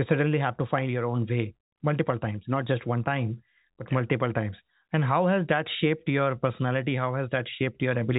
suddenly have to find your own way multiple times, not just one time, but multiple times. And how has that shaped your personality? How has that shaped your